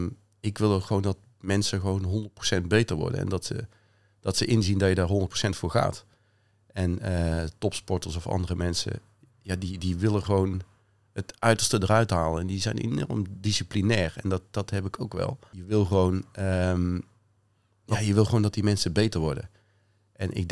ik wil er gewoon dat mensen gewoon 100% beter worden. En dat ze, dat ze inzien dat je daar 100% voor gaat. En eh, topsporters of andere mensen, ja, die, die willen gewoon het uiterste eruit halen. En die zijn enorm disciplinair. En dat, dat heb ik ook wel. Je wil gewoon, ehm, ja, je wil gewoon dat die mensen beter worden. En ik